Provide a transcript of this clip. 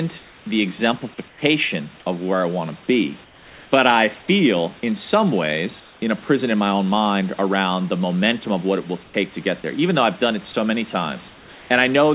the exemplification of where I want to be. But I feel, in some ways, in a prison in my own mind around the momentum of what it will take to get there, even though I've done it so many times. And I know